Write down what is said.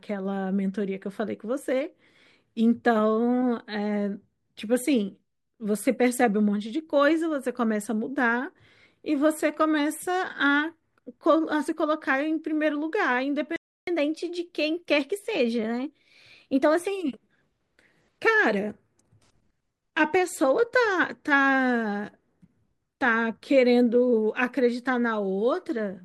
aquela mentoria que eu falei com você. Então, é, tipo assim, você percebe um monte de coisa, você começa a mudar e você começa a, co- a se colocar em primeiro lugar, independente de quem quer que seja, né? Então, assim, cara, a pessoa tá, tá, tá querendo acreditar na outra,